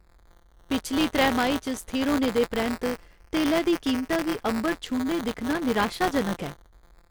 पिछली त्रैमाही च स्थिर होने दे परैंत्त तेलै दी कीमता गी अंबर छूंह्दे दिक्खना निराशाजनक ऐ।